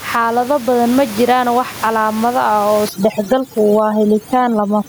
Xaalado badan, ma jiraan wax calaamado ah oo isdhexgalku waa helitaan lama